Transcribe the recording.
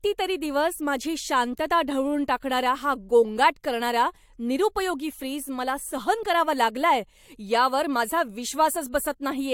कितीतरी दिवस माझी शांतता ढवळून टाकणारा हा गोंगाट करणारा, निरुपयोगी फ्रिज मला सहन करावा लागलाय यावर माझा विश्वासच बसत नाहीये!